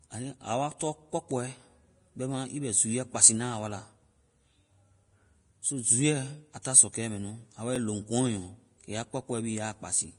Aa wa tɔŋ kpɔkpɔ bɛma he bɛ zúuɛ kpasi na a wa la. So zúuɛ, aa ta sɔkɛ mɛ nu. Aa wai lɔŋ konɛɔ. Kɛ ya kpɔkpɔ bi ya kpasi.